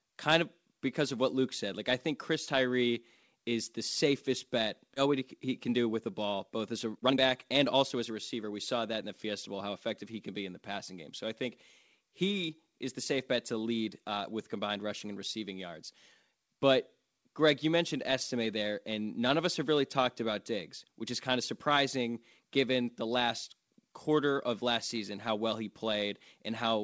kind of because of what Luke said. Like I think Chris Tyree is the safest bet know what he, can do with the ball, both as a running back and also as a receiver. We saw that in the Fiesta Bowl, how effective he can be in the passing game. So I think he is the safe bet to lead uh, with combined rushing and receiving yards. But Greg, you mentioned Estime there, and none of us have really talked about Diggs, which is kind of surprising given the last quarter of last season, how well he played and how